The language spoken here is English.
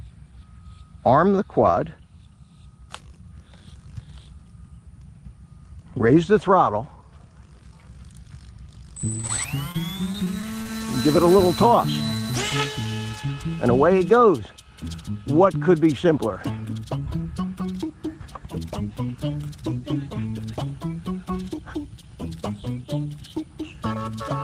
Arm the quad. Raise the throttle. Give it a little toss. And away it goes. What could be simpler?